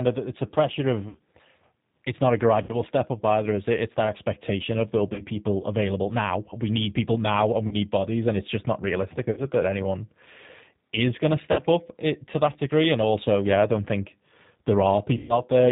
of it's the pressure of it's not a gradual step up either, is it? It's that expectation of there'll be people available now. We need people now, and need bodies, and it's just not realistic, it? That anyone is going to step up it, to that degree. And also, yeah, I don't think there are people out there.